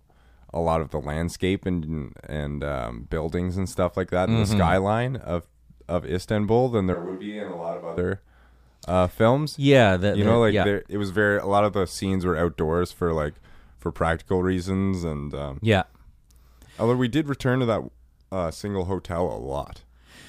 a lot of the landscape and and um, buildings and stuff like that in mm-hmm. the skyline of of Istanbul than there would be in a lot of other uh, films. Yeah, you know, like yeah. there, it was very a lot of the scenes were outdoors for like for practical reasons and um, yeah. Although we did return to that uh, single hotel a lot.